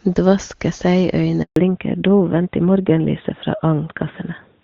Dvaske seiøyne blinker dovent i morgenlyset fra agnkassene.